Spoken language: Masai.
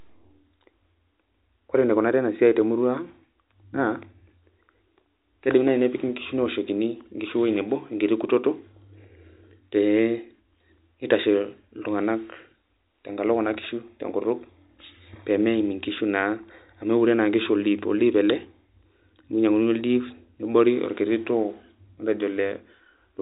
Ore enikunari enasiai temurua ang',naa, kidimi nai nepiki nkishu neoshokini nkishu ewoi nebo, enkiti kutoto, pee itashe iltung'anak tenkalo kuna kishu tenkutuk, pemeim kuna kishu naa, amu eure naa nkishu oldiip, oldiip ele, ninyang'uni oldiip, nebori orkiti too matejo